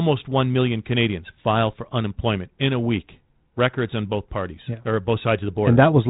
almost 1 million Canadians file for unemployment in a week. Records on both parties yeah. or both sides of the border. And that was